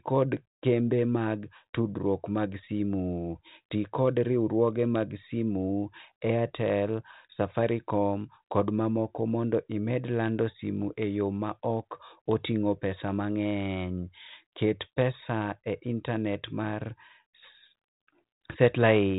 kod kembe mag tudruok mag simu. Tii kod riwruoge mag simu airtel, safaricom kod mamoko mondo imed lando simu e yo ma ok oting'o pesa mang'eny. Ket pesa e internet mar satellite.